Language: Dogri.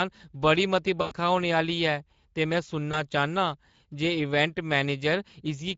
बड़ी मती बरखा होने आह्‌ली ऐ ते में सुनना चाह्‌न्नां जे इवैंट मैनेजर इसगी